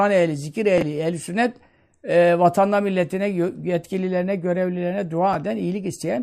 ehli, zikir ehli, ehli sünnet e, vatanına, milletine, yetkililerine, görevlilerine dua eden, iyilik isteyen